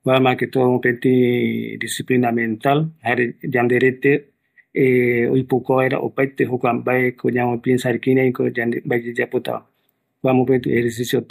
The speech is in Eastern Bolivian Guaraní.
mbaravɨkɨ mental, yandeko oïmeta ñanoï ñemomete tuisagueva, yandepia, ñaneaka oikua vaera mbae oyapo, oïmetako